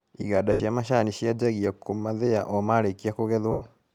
Iganda cia macani cianjagia kũmathĩa o marĩkia kũgetwo.